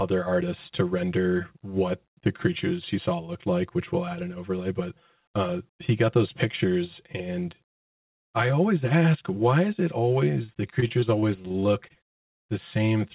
other artists to render what the creatures he saw looked like, which we'll add an overlay, but uh, he got those pictures and I always ask, why is it always the creatures always look the same